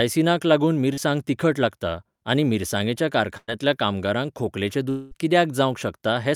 कॅप्सायसीनाक लागून मिरसांग तिखट लागता, आनी मिरसांगेच्या कारखान्यांतल्या कामगारांक खोंकलेचें कित्याक जावंक शकता हें